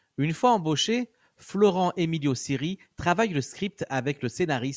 Une fois embauché, Florent Emilio Siri retravaille le script avec le scénariste